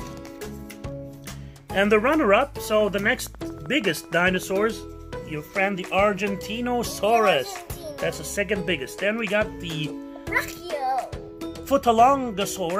And the runner-up, so the next biggest dinosaurs, your friend the Argentinosaurus. That's the second biggest. Then we got the Brachio. Futalognkosaurus.